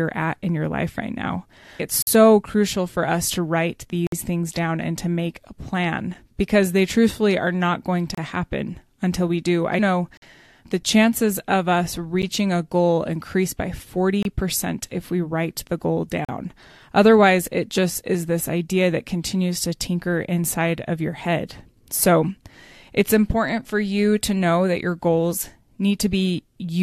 you're at in your life right now. It's so crucial for us to write these things down and to make a plan because they truthfully are not going to happen until we do. I know the chances of us reaching a goal increase by 40% if we write the goal down. Otherwise, it just is this idea that continues to tinker inside of your head. So, it's important for you to know that your goals need to be